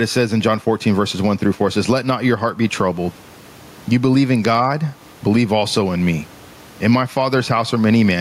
it says in John 14 verses one through four says, "Let not your heart be troubled. You believe in God, believe also in me. In my father's house are many